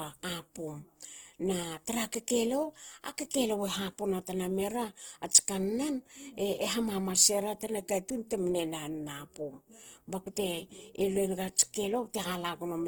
pum. na tra kekeliou. a kekeliou eha pona tna mera ats kannan e eha ma masera tana katun temne nan na pum. bakute luenagats keliou bte hala gno